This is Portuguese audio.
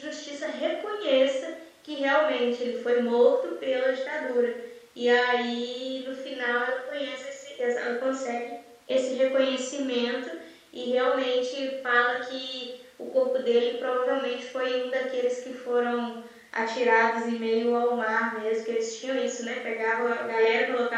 justiça reconheça que realmente ele foi morto pela ditadura. E aí, no final, ela conhece esse, ela consegue esse reconhecimento e realmente fala que o corpo dele provavelmente foi um daqueles que foram atirados em meio ao mar mesmo, que eles tinham isso, né? Pegava a galera, colocava